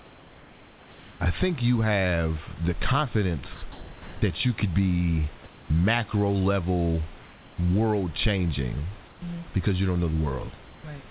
I think you have the confidence that you could be macro level world changing mm-hmm. because you don't know the world. Right.